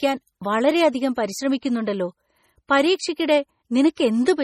വളരെയധികം പരിശ്രമിക്കുന്നുണ്ടല്ലോ . പരീക്ഷയ്ക്കിടെ നിനക്ക് എന്ത്